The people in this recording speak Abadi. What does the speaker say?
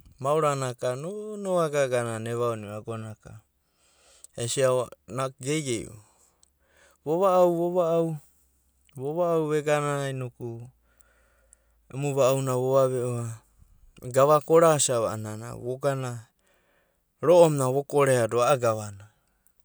mao va na ka nonoa gaga na ka eve oniu ogona ka, esia geigei u, vova’au, vova’au vegana emu va’au na vo vaveo’a, gavaka orasia ava a’anana vogana ro’o muna vokorea a’agava na,